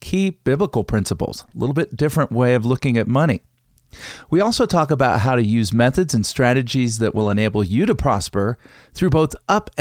key biblical principles, a little bit different way of looking at money. We also talk about how to use methods and strategies that will enable you to prosper through both up